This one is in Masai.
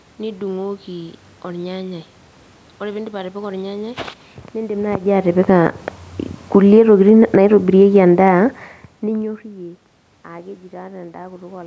nidung'oki ornyanyai. Ore pidip atipika ornyanyai, nidim naji atipika kulie tokiting naitobirieki endaa, ninyor iyie. Ah keji taa tenda kutuk